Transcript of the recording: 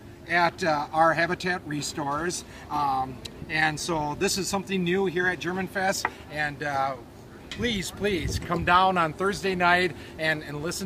at uh, our Habitat Restores. Um, and so this is something new here at Germanfest and uh, please, please come down on Thursday night and, and listen